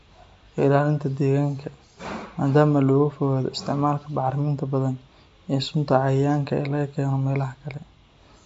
iyo ilaalinta deegaanka maadaama laga fogaado isticmaalka bacriminta badan iyo sunta cayayaanka ee laga keeno meelaha kale.